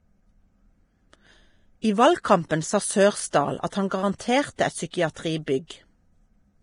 I valgkampen sa Sørsdahl at han garanterte et psykiatribygg.